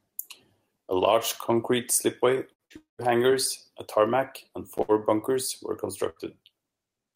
A large concrete slipway, two hangars, a tarmac and four bunkers were constructed.